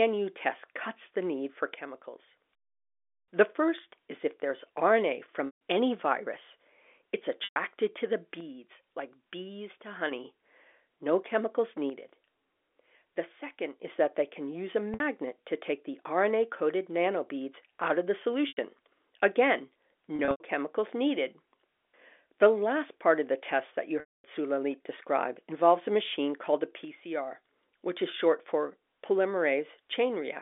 test cuts the need for chemicals. The first is if there's RNA from any virus, it's attracted to the beads like bees to honey. No chemicals needed. The second is that they can use a magnet to take the RNA coated nanobeads out of the solution. Again, no chemicals needed. The last part of the test that you Sulalit describe involves a machine called a PCR which is short for polymerase chain